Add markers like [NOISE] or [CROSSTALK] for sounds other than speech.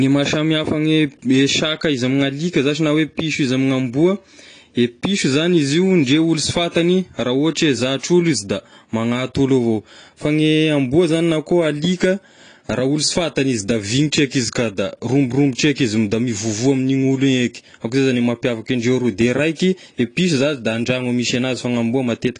maha samy hafa ny [HESITATION] saka izy amin'ny alika zashy na hoe piso izy ame gn'amboa, e piso zagny izy io ndre olo sy fantagny raha ohatry hoe zatra olo izy da magnanto olo avao, fa gn'amboa zagny na koa alika raha olo sy fantagny izy da vignitra eky ka, da romborombotra eky izy, da mivovoa amin'ny olo igny eky, akoa zegny mampiavaky indreo roy, de raiky e piso zashy da an-dragno a misy agnazy fa ny amboa matetiky